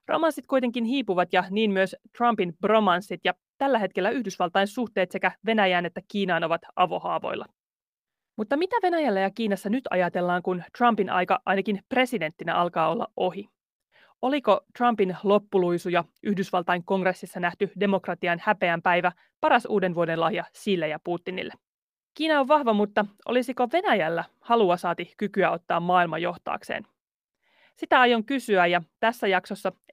Romanssit kuitenkin hiipuvat ja niin myös Trumpin bromanssit, ja Tällä hetkellä Yhdysvaltain suhteet sekä Venäjään että Kiinaan ovat avohaavoilla. Mutta mitä Venäjällä ja Kiinassa nyt ajatellaan, kun Trumpin aika ainakin presidenttinä alkaa olla ohi? Oliko Trumpin loppuluisu ja Yhdysvaltain kongressissa nähty demokratian häpeän päivä paras uuden vuoden lahja sille ja Putinille? Kiina on vahva, mutta olisiko Venäjällä halua saati kykyä ottaa maailma johtaakseen? Sitä aion kysyä ja tässä jaksossa